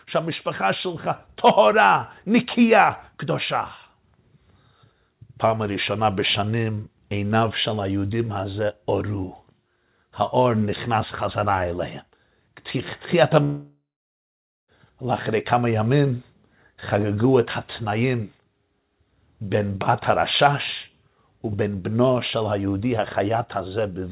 שהמשפחה שלך טהורה, נקייה, קדושה. פעם הראשונה בשנים עיניו של היהודים הזה אורו. האור נכנס חזרה אליהם. תחיית לאחרי כמה ימים חגגו את התנאים בין בת הרשש ובין בנו של היהודי החיית הזה